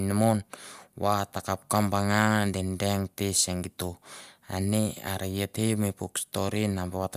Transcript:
inamo va takap ka banga dedeng te se gito. A ne are ia te puk stori na